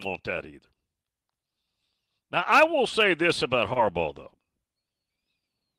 want that either. Now, I will say this about Harbaugh, though.